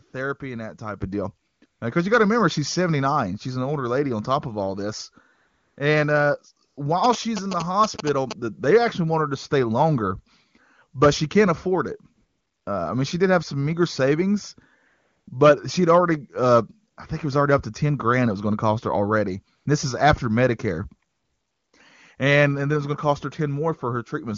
therapy and that type of deal. Because uh, you got to remember, she's 79. She's an older lady on top of all this. And uh, while she's in the hospital, they actually want her to stay longer, but she can't afford it. Uh, I mean, she did have some meager savings, but she'd already, I think it was already up to 10 grand it was going to cost her already. This is after Medicare and and then it was going to cost her ten more for her treatments